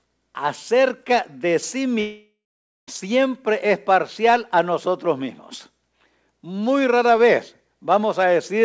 acerca de sí siempre es parcial a nosotros mismos. Muy rara vez vamos a decir,